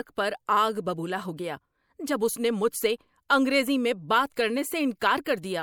پر آگ ببولا ہو گیا جب اس نے مجھ سے انگریزی میں بات کرنے سے انکار کر دیا۔